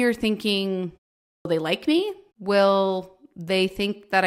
you're thinking, will they like me? Will they think that